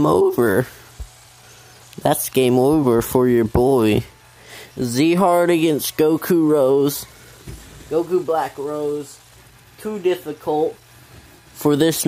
over. That's game over for your boy. Z Hard against Goku Rose. Goku Black Rose. Too difficult for this